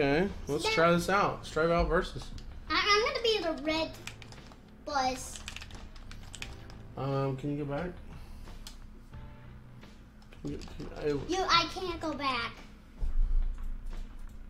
let's Dad, try this out. Let's try out versus. I, am gonna be the red bus. Um, can you go back? you, I can't go back.